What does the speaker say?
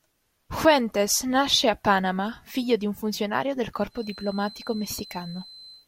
Fuentes nasce a Panama, figlio di un funzionario del corpo diplomatico messicano.